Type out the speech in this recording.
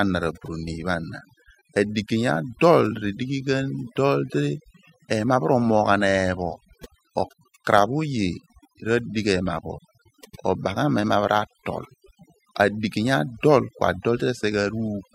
ana r'ooniin pho ano adigey r'edighan dol di ehma pho romoogh ghan eepho okaraph oye ra/digh ehma pho obaghama ehma pho ra/tol adigey adol ku adol di resighe ghan ruukuan